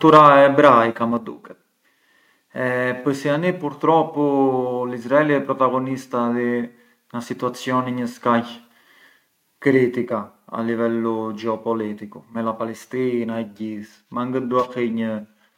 ebraica më duket, e pë si nani purtroppu Israele ë protagonista di na situazioni një skaj critica a livellu geopoliticu, me la Palestina e gjithë, ma ngë dua hinj